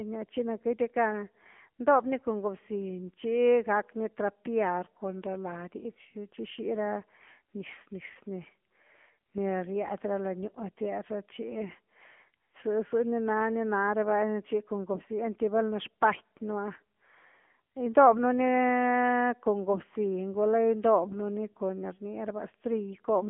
ni. tchi na queity gackan ndob nú cun gobziny tchi gack nitrapear cun ra ladd’y, tchi xi-xi ra niz-niz ni, ni riad ra lany gyu chi zï-zï ni nani na re va eintuy chi cun gobziny in di valna zpat’y nú ah, gindob nú ni con gobziny gulá gindob nú ni cun nir rni raba rastrill gindob